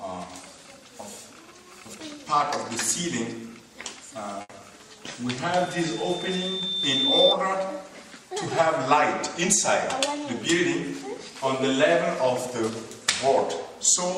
part of the ceiling, uh, we have this opening in order to have light inside the building on the level of the board. So